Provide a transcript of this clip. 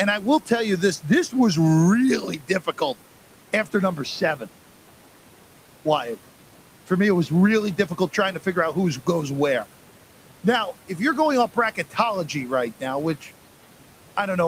And I will tell you this this was really difficult after number seven, Wyatt. For me, it was really difficult trying to figure out who goes where. Now, if you're going off bracketology right now, which I don't know